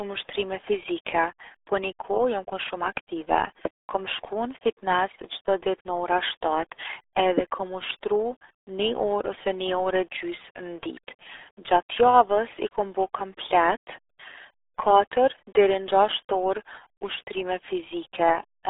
shumë ushtrime fizike po ni kohë jom kon shumë aktive. Kom shku në fitnes çdo ditë në ora 7 edhe kom ushtru 1 orë ose 1 orë e gjys’ n’ditë. Gjatë javës i kom bo komplet 4 deri n’6 orë ushtrime fizike